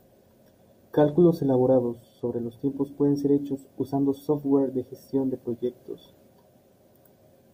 Cálculos elaborados sobre los tiempos pueden ser hechos usando software de gestión de proyectos.